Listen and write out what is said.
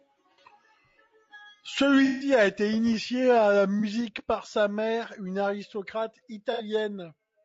Celui-ci a été initié à la musique par sa mère, une aristocrate italienne.